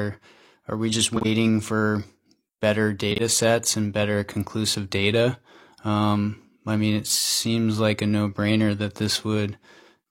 there are we just waiting for better data sets and better conclusive data um, i mean it seems like a no-brainer that this would